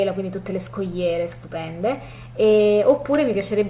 quindi tutte le scogliere stupende. E- oppure mi piacerebbe